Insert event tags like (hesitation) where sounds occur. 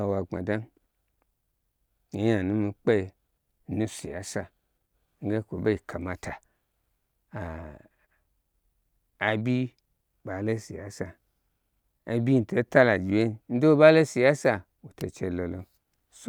ɓawo gbmadam onyanu nmi kpeye nsiyasa nge kwo ɓei kamata (hesitation) abyi balo siyasa obyi nyi to tala nagyi wuyei ndei wo ɓalo siyasa atolou so